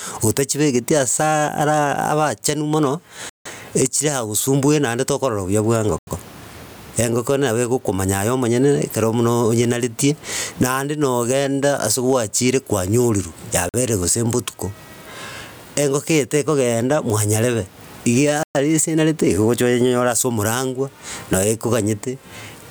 Otachibegeti asa ara arachenu mono. echira gosubue. tokorora buya bwa ngoko. Engoko nabo engokomanya aye emonyene. ekero buna onyenareti. Naende nogenda asengwachire kwa nyoriru. yabeire gose botuko. Engoko eye tokogenda mwanyarebe. Iga aria ase enarete. Igo ogocha onyenyore ase omoragua. no ekoganyete.